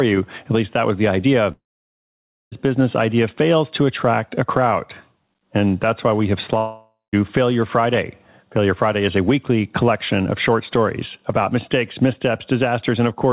you. At least that was the idea. business idea fails to attract a crowd. And that's why we have slotted Failure Friday. Failure Friday is a weekly collection of short stories about mistakes, missteps, disasters, and of course,